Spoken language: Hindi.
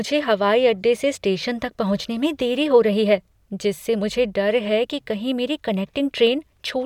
मुझे हवाई अड्डे से स्टेशन तक पहुंचने में देरी हो रही है जिससे मुझे डर है कि कहीं मेरी कनेक्टिंग ट्रेन छूट